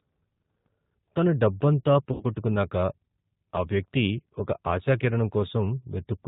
తన డబ్బంతా పోగొట్టుకున్నాక ఆ వ్యక్తి ఒక ఆశా కిరణంకోసం వెతుక్కున్నాడు.